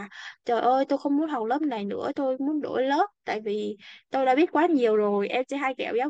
trời ơi tôi không muốn học lớp này nữa tôi muốn đổi lớp tại vì tôi đã biết quá nhiều rồi em sẽ hay ghẹo giáo